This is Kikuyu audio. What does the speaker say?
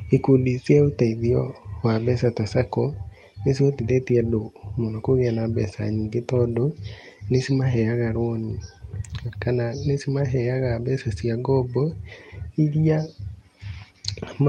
Ikundi cia ũteithio wa mbeca ta SACCO, nĩ cihotithĩtie andũ mũno kũgĩa na mbeca nyingĩ tondũ nĩcimaheaga loan kana nĩ cimaheaga mbeca cia ngombo iria